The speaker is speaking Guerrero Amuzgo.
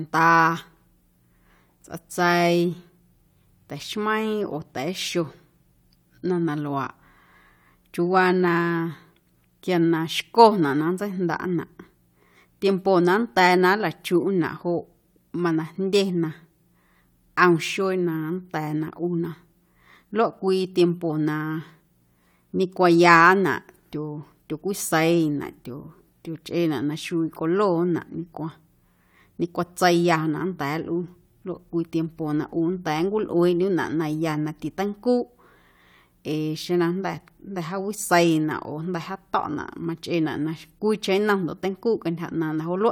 ta̱nda, tsꞌatseii, ta̱xmeiiⁿ oo ta̱a̱xo ꞌnaⁿ na luaaꞌ chiuuwaa na quia na xconaꞌ na nntseijndaꞌnaꞌ tiempo na nnda̱a̱ na nlachuꞌnaꞌ joꞌ mana jndye na ꞌom xuee na nnda̱a̱ na ꞌu na luaꞌ cwii tiempo na ñecwayanaꞌ tyo tyocwiseinaꞌ tyo tyochꞌeenaꞌ na xuiiꞌ colonaꞌ ndicwaⁿ ndicwaⁿ tseiiyanaꞌ nnda̱a̱ nlꞌuu luaꞌ cwii tiempo na ꞌu nnda̱a̱ nncwilꞌueeꞌndyuꞌnaꞌ na ya na titeincuuꞌ ee xeⁿ na jnda̱ jnda̱ jaawiseinaꞌ oo jnda̱ jaato̱ꞌnaꞌ machꞌeenaꞌ na cwiicheⁿ nnom ndoꞌ teincuuꞌ cantyja ꞌnaaⁿꞌnaꞌ joꞌ luaꞌ